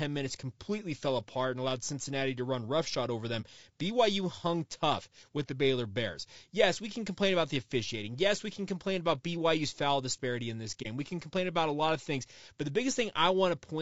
minutes completely fell apart and allowed Cincinnati to run roughshod over them, BYU hung tough with the Baylor Bears. Yes, we can complain about the officiating. Yes, we can complain about BYU's foul disparity in this game. We can complain about a lot of things. But the biggest thing I want to point